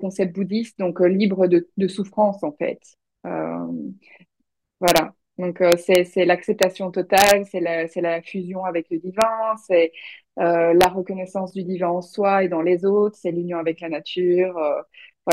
concept bouddhiste, donc euh, libre de, de souffrance en fait. Euh, voilà. Donc, euh, c'est, c'est l'acceptation totale, c'est la, c'est la fusion avec le divin, c'est euh, la reconnaissance du divin en soi et dans les autres, c'est l'union avec la nature. euh,